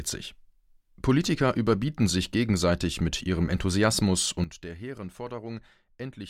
sich. Politiker überbieten sich gegenseitig mit ihrem Enthusiasmus und der hehren Forderung, endlich